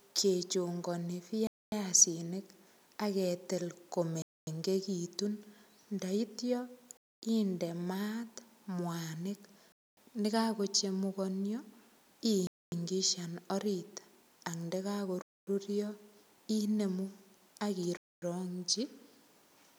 kechongani viasinik aketil komengechitun. Ndaityo inde maat, mwanik nekakochemukanio iingishan orit. Ang ndekakorurio, inemu akirongchi